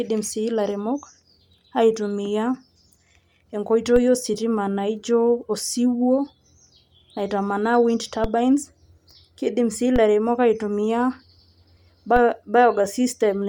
Kidim si ilaremok aitumia enkoitoi ositima naijo osiwuo, aitamanaa winds turbines, kidim si ilairemok aitumia biogas system